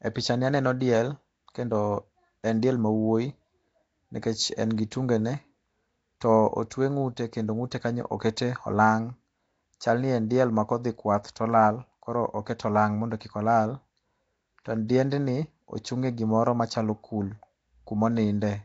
E pichani aneno diel, kendo en diel ma wuoyi, nikech en gi tungene. To otwe ngúte, kendo ngúte kanyo okete olang'. Chalni en diel ma kodhi kwath to olal, koro oket olang mondo kik olal. To diendni, ochung' e gimoro machalo kul kuma oninde.